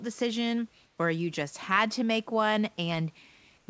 decision or you just had to make one and